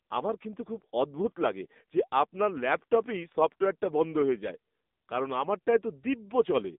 আমার কিন্তু খুব অদ্ভুত লাগে যে আপনার ল্যাপটপেই সফ্টওয়্যারটা বন্ধ হয়ে যায়। কারণ আমারটায় তো দিব্য চলে!